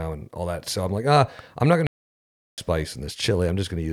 know, and all that. So I'm like, ah, I'm not going spice in this chili. I'm just going to use